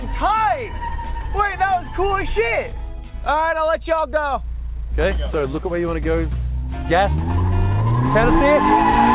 tight. Wait, that was cool as shit. All right, I'll let y'all go. Okay, so look at where you want to go. Gas, pedal steer.